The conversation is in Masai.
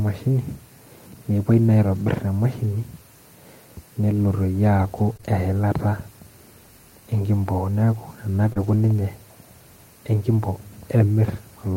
emashinipelo aitobir nelo toi aaku eilataenkimbo ena